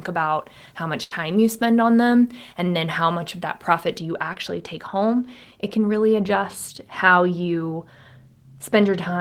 about how much time you spend on them and then how much of that profit do you actually take home, it can really adjust how you spend your time,